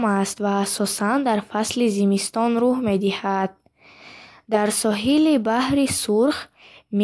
аст ва асосан дар фасли зимистон рух медиҳад. Дар соҳили баҳри Сурх,